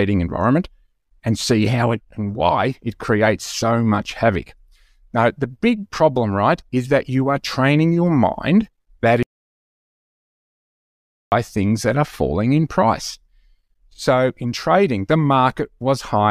environment and see how it and why it creates so much havoc. Now, the big problem, right, is that you are training your mind that things that are falling in price. So, in trading, the market was higher